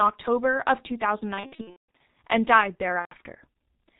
October of 2019 and died thereafter.